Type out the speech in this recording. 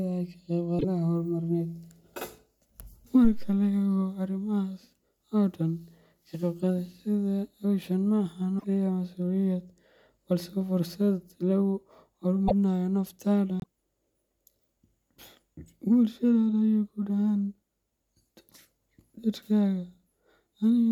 leedahay ka qayb hawlaha horumarineed. Marka la eego arrimahaas oo dhan, ka qayb qaadashada hawshan ma ahan kaliya masuuliyad, balse waa fursad lagu horumarinayo naftaada, bulshadaada, iyo guud ahaan dalkaaga. Aniga